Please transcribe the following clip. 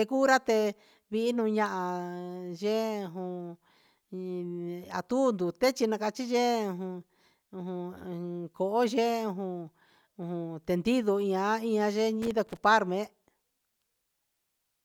cura té vinoña'a no yee jun iin atun ndute chi ña ka chiyee, ujun ujun koo yee ujun ujun tendido ya'á ihan tenñindo kopa'a me'e.